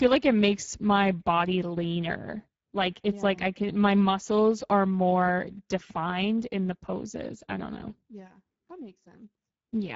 like it makes my body leaner. Like, it's yeah. like I can, my muscles are more defined in the poses. I don't know. Yeah. That makes sense. Yeah.